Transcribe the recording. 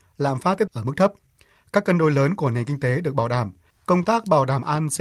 lạm phát tiếp ở mức thấp. Các cân đối lớn của nền kinh tế được bảo đảm, công tác bảo đảm an sinh